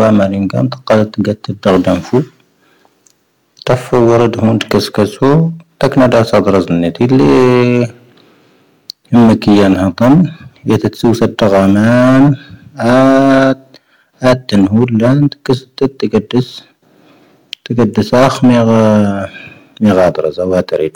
ⵡⴰ ⵎⴰⵏⵉⵏⴳⴰⵏ, ⵜⴰⵇⴰⴷ ⵜⵜⴳⴰⵜ ⵜⵜⴳⴰⵜ ⴷⵀⴰⴼⴳⴰⵏ ⴼⵓⴽ. ⵜⴰⴼⵓ ⵡⴰⵔⵉⴷ ⵀⵓⵏ ⵜⴽⵉⵙ ⴽⴰⵙⵓ, ⵜⴰⴽⵏⴰ ⴷⴰⵙⴰ ⴷⵔⴰⵣⴰ ⵏⵏⴻ ⵜⵉⵍⴻ. ⵉⵎⵎⴰⴽⵉⵢⴰⵏ ⵀⴰⴽⴰⵏ, ⵉⵜⴰⵜ ⵙⵓⵙⴰⵜ ⵜⴳⴰⵎⴰⵏ, ⴰⵜ ⴷⵉⵏ ⵀⵓⴷⵍⴰⵏⴷ, ⵜⴽⵉⵙ ⵜⵜⵉⴽⴰⴷⵉⵙ, ⵜⵜⵉⴽⴰⴷⵉⵙ ⴰⵇ ⵎⴻ ⴳⵀⴰⴰⴷ ⵔⴰⵣⴰ, ⵡⴰ ⵜⴰⵔⵉⵜ.